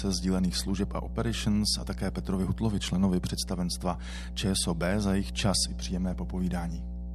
sdílených služeb a operations a také Petrovi Hutlovi, členovi představenstva ČSOB, za jejich čas i příjemné popovídání.